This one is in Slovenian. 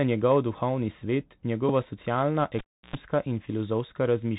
njegov duhovni svet, njegova socialna, ekonomska in filozofska